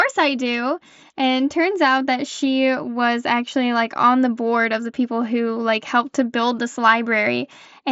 I do. And turns out that she was actually like on the board of the people who like helped to build this library.